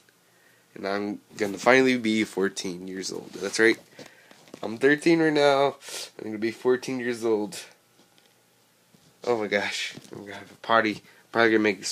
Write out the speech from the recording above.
and I'm gonna finally be 14 years old. That's right. I'm 13 right now. I'm gonna be 14 years old. Oh my gosh, I'm gonna have a party. Probably gonna make